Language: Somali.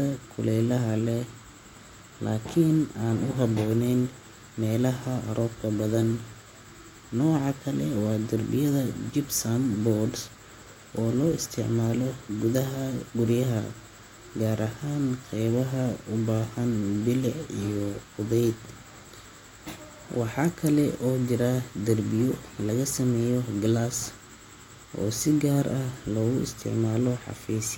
kulaylaha leh, laakiin aan ku habboonayn meelaha roobka badan. Nooc kale waa derbiyada gypsum boards ah oo loo isticmaalo gudaha guryaha, gaar ahaan qaybaha u baahan bilic iyo fudeyd. Waxaa kale oo jira derbiyo laga sameeyo glass oo si gaar ah loogu isticmaalo xafiisyada